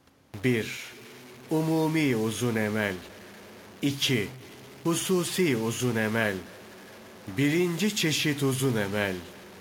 1. Umumi uzun emel 2. Hususi uzun emel Birinci çeşit uzun emel